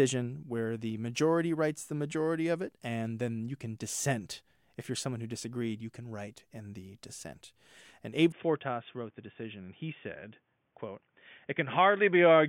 decision where the majority writes the majority of it, and then you can dissent. If you're someone who disagreed, you can write in the dissent. And Abe Fortas wrote the decision, and he said, quote, It can hardly be argued